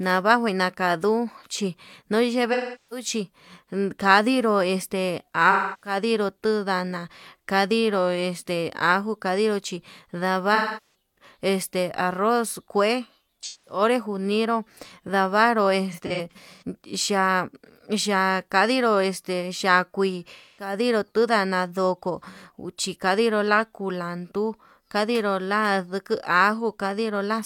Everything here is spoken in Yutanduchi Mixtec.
nabaja naka ñuu chi nuveja kanduchi, kandiro este ajo kandinró tuu ndana kandiro ajo kandiro chi navaru este arroz kue onri njuni ndavaro este xhakanro este ya'a kuii kadiro tinana ndó, ko kandiro la kulando kandiro la nduku ajo kandiro la